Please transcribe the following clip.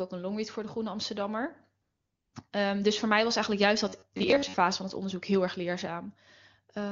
ook een longread voor de Groene Amsterdammer. Ehm, dus voor mij was eigenlijk juist dat die eerste fase van het onderzoek heel erg leerzaam.